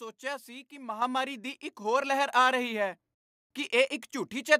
ਸੋਚਿਆ ਸੀ ਕਿ ਮਹਾਂਮਾਰੀ ਦੀ ਇੱਕ ਹੋਰ ਲਹਿਰ ਆ ਰਹੀ ਹੈ। ਕੀ ਇਹ ਇੱਕ ਝੂਠੀ